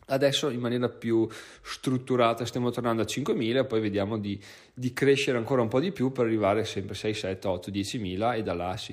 Adesso in maniera più strutturata stiamo tornando a 5.000, poi vediamo di, di, crescere ancora un po' di più per arrivare sempre a 6, 7, 8, 10.000 e da là si,